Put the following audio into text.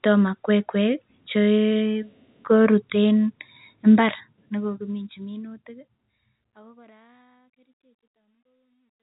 makwekkwek che korut en mbar nekokiminji minutik ih ako kora kerichek chuton ih komuche